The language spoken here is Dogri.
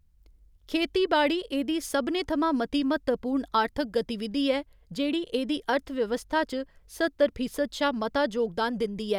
खेतीबाड़ी एह्‌दी सभनें थमां मती म्हत्तवपूर्ण आर्थिक गतिविधि ऐ जेह्ड़ी एह्‌दी अर्थव्यवस्था च सत्तर फीसद शा मता योगदान दिंदी